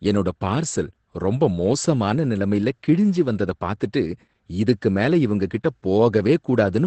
என்னோட பார்சல் ரொம்ப மோசமான நிலமையில கிழிஞ்சு வந்ததபாத்துட்டு, இதுக்கு மேல இவங்ககிட்ட போகவே கூடாதுனு